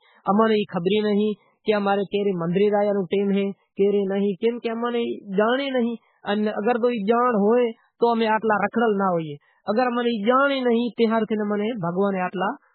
کری ایں ای حساب اے ماں رے بنی ماں کام کری ایں ای حساب تھی اماں نیں تھائیسے بچت ای ماں امیں پوتانو پعٹ گزر کرے گی ہیں، ورے اماں ناں ورے نقصان تھی